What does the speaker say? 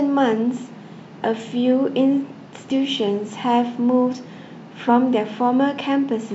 months a few institutions have moved from their former campuses